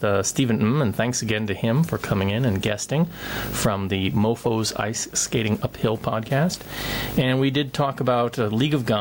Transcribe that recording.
uh, Stephen M. And thanks again to him for coming in and guesting from the Mofo's Ice Skating Uphill podcast. And we did talk about uh, League of